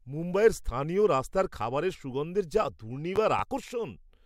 মুম্বাইয়ের স্থানীয় রাস্তার খাবারের সুগন্ধের যা দুর্নিবার আকর্ষণ!